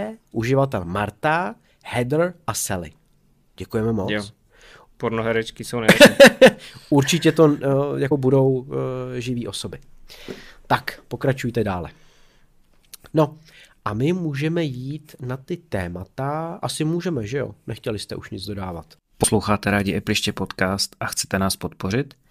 uživatel Marta, Heather a Sally. Děkujeme moc. Jo. Pornoherečky jsou nejlepší. Určitě to uh, jako budou uh, živý osoby. Tak, pokračujte dále. No, a my můžeme jít na ty témata, asi můžeme, že jo? Nechtěli jste už nic dodávat. Posloucháte rádi Epliště podcast a chcete nás podpořit?